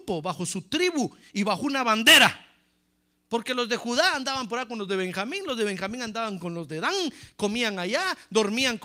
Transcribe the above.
bajo su tribu y bajo una bandera. Porque los de Judá andaban por ahí con los de Benjamín, los de Benjamín andaban con los de Dan, comían allá, dormían